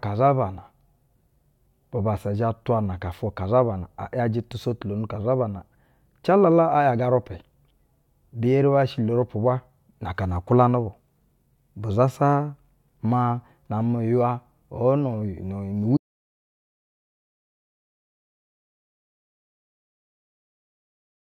kaza bana, bubassa zhɛ twa na aka ofwo kazabana, a yajɛ tusotulono kazabana. Cala la a ‘yaga-urupɛ, bi eri bo shilo urupɛ ubwa na aka na kwulanɛ bu, bu zasa maa na-amɛ uywa kwo kaa nu